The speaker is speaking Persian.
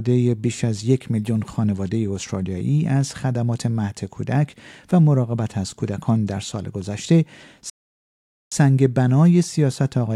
بیش از یک میلیون خانواده استرالیایی از خدمات مهد کودک و مراقبت از کودکان در سال گذشته سنگ بنای سیاست آقای